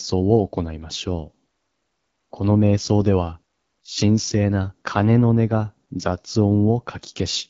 想を行いましょう。この瞑想では神聖な鐘の音が雑音をかき消し、